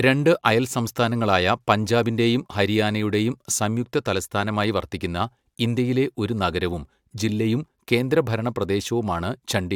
രണ്ട് അയൽ സംസ്ഥാനങ്ങളായ പഞ്ചാബിന്റെയും ഹരിയാനയുടെയും സംയുക്ത തലസ്ഥാനമായി വർത്തിക്കുന്ന ഇന്ത്യയിലെ ഒരു നഗരവും ജില്ലയും കേന്ദ്രഭരണ പ്രദേശവുമാണ് ചണ്ഡീഗഡ്.